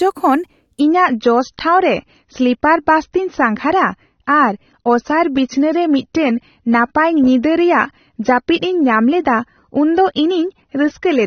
ᱡᱚᱠᱷᱚᱱ ᱤᱧᱟᱹᱜ ᱡᱚᱥᱴᱷᱟᱣ ᱨᱮ ᱥᱞᱤᱯᱟᱨ ᱵᱟᱥᱛᱤᱧ ᱥᱟᱸᱜᱷᱟᱨᱟ ᱟᱨ ᱚᱥᱟᱨ ᱵᱤᱪᱷᱱᱟᱹᱨᱮ ᱢᱤᱫᱴᱟᱝ ᱱᱟᱯᱟᱭ ᱧᱤᱫᱟᱹ ᱨᱮᱭᱟᱜ ᱡᱟᱹᱯᱤᱫ ᱤᱧ ᱧᱟᱢ ᱞᱮᱫᱟ ᱩᱱᱫᱚ ᱤᱧᱤᱧ ᱨᱟᱹᱥᱠᱟᱹ